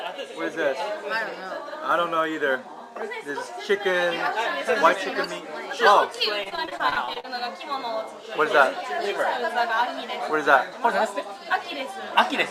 What is this? I don't know. I don't know either. This is chicken, white chicken meat. 大き器に入っているのが肝の作りの器が秋です。これだ。これなんて？秋です。秋です。